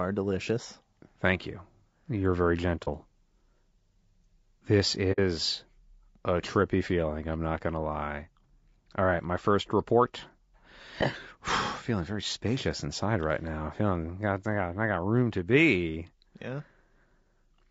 are delicious. Thank you. You're very gentle. This is a trippy feeling. I'm not going to lie. All right, my first report. feeling very spacious inside right now. Feeling got, I got I got room to be. Yeah.